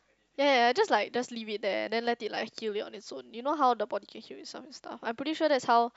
ya ya ya just like just leave it there then let it like heal it on its own you know how the body can heal itself and stuff I'm pretty sure that's how